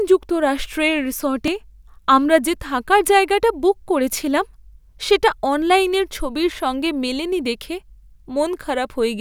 যুক্তরাষ্ট্রের রিসর্টে আমরা যে থাকার জায়গাটা বুক করেছিলাম সেটা অনলাইনের ছবির সঙ্গে মেলেনি দেখে মনখারাপ হয়ে